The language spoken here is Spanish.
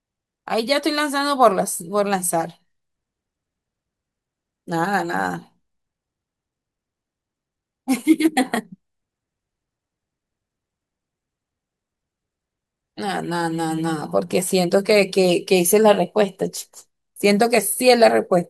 Ahí ya estoy lanzando por, las, por lanzar. Nada, nada. Nada, nada, nada, nada. Porque siento que, que, que hice la respuesta, chicos. Siento que sí es la respuesta.